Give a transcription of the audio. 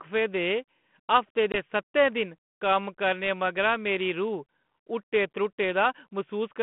वक्फे दे हफ्ते दे सत्तै दिन कम्म करने मगरा मेरी रूह् हुट्टे-त्रुट्टे दा मसूस